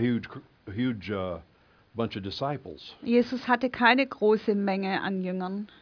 huge, huge uh, bunch of disciples. Jesus hatte keine große Menge an Jüngern.